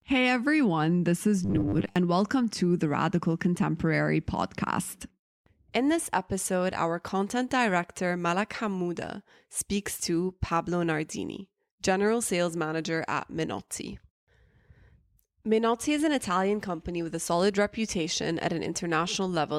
everyone. This is Noor, and welcome to the Radical Contemporary Podcast. In this episode, our content director, Malak Hamouda, speaks to Pablo Nardini, General Sales Manager at Minotti. Minotti is an Italian company with a solid reputation at an international level